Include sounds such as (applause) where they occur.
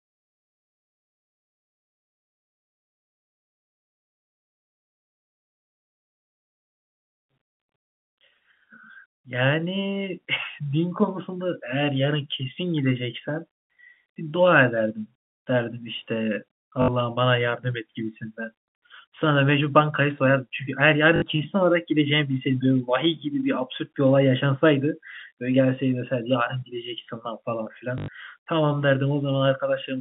Yani (laughs) din konusunda eğer yarın kesin gideceksen bir dua ederdim. Derdim işte Allah'ım bana yardım et gibisinden. Sonra mecbur bankayı soyardım. Çünkü eğer yarın kesin olarak gideceğimi bilseydim böyle vahiy gibi bir absürt bir olay yaşansaydı böyle gelseydi deseydi yarın gideceksin lan falan filan. Tamam derdim o zaman arkadaşlarımı